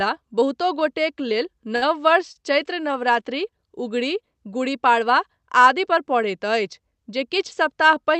बहुतो गोटेक लेल नव वर्ष चैत्र नवरात्रि, उगड़ी, गुडी पाडवा आदि पर पड़ैत अछि, जे किछु सप्ताह